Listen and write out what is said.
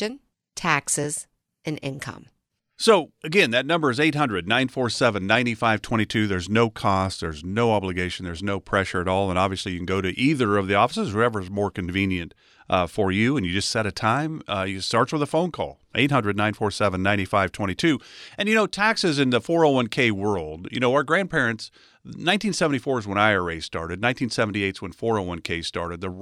taxes, and income? So, again, that number is 800 947 9522. There's no cost, there's no obligation, there's no pressure at all. And obviously, you can go to either of the offices, wherever is more convenient uh, for you, and you just set a time. Uh, it starts with a phone call, 800 947 9522. And, you know, taxes in the 401k world, you know, our grandparents 1974 is when IRA started. 1978 is when 401k started. The